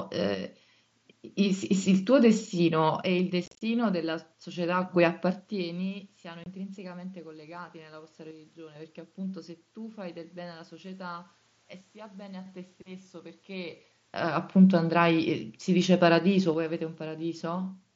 eh, i- i- il tuo destino e il destino della società a cui appartieni siano intrinsecamente collegati nella vostra religione, perché appunto se tu fai del bene alla società, è sia bene a te stesso, perché eh, appunto andrai, eh, si dice paradiso, voi avete un paradiso?